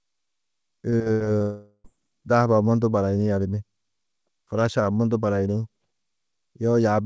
dahaba mundu barayini adimmi huraša-ã mundu barayini, yoo yaabi